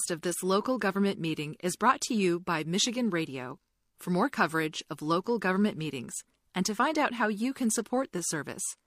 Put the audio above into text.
of this local government meeting is brought to you by Michigan Radio. For more coverage of local government meetings and to find out how you can support this service,